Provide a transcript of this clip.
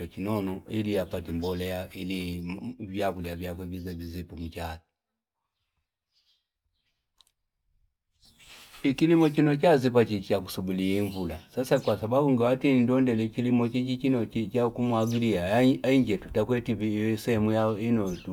chinono ili apate mbolea ili vyakula vyake vize zipe mcharo, chilimo chino chazipa achicha kusubiria invula kwa sababu nguwaki ndendele chilimo chicha achino cha kumwagilia kwa sababu yingi tutakweti sehemu yakuti